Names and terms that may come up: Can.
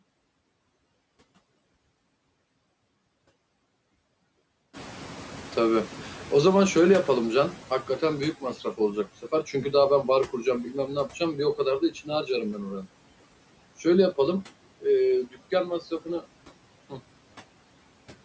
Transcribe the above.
Tabii. O zaman şöyle yapalım Can. Hakikaten büyük masraf olacak bu sefer. Çünkü daha ben bar kuracağım bilmem ne yapacağım. Bir o kadar da içine harcarım ben oranın. Şöyle yapalım. E, dükkan masrafını... Hı.